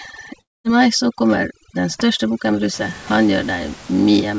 meg så kommer den største bukken Bruse, han gjør deg mye